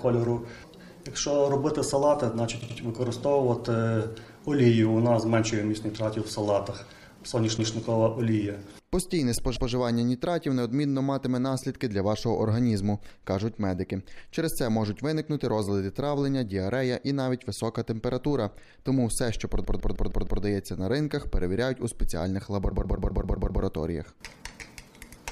кольору. Якщо робити салати, значить використовувати е, олію. Вона зменшує міст нітратів в салатах, соняшникова олія. Постійне споживання нітратів неодмінно матиме наслідки для вашого організму, кажуть медики. Через це можуть виникнути розлади травлення, діарея і навіть висока температура. Тому все, що продається на ринках, перевіряють у спеціальних лабораторіях.